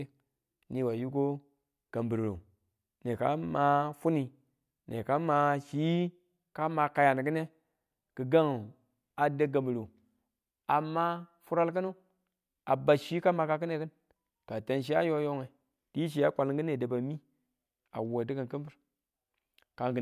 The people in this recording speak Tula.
niwa yiko kanbiru neka ma funi ne ka ma chi kama kaya n yi ki̱ne kigangu a dau kambiru, a ma fural kinu, a bau chi ka maka kine ki̱n ka tan chiya a yoyonge, di chi a kwali kine a daba mii a wuwe dikan kambir kan